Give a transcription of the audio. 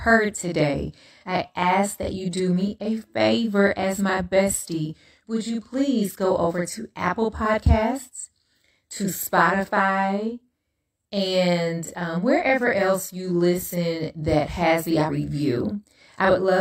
heard today, I ask that you do me a favor as my bestie. Would you please go over to Apple Podcasts, to Spotify, and um, wherever else you listen that has the review. I would love